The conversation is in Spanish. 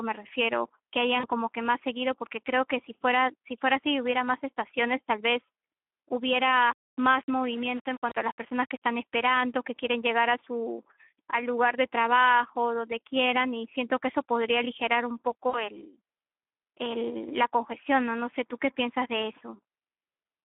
me refiero, que hayan como que más seguido, porque creo que si fuera, si fuera así, hubiera más estaciones, tal vez hubiera más movimiento en cuanto a las personas que están esperando, que quieren llegar a su al lugar de trabajo, donde quieran, y siento que eso podría aligerar un poco el, el, la congestión, ¿no? No sé, ¿tú qué piensas de eso?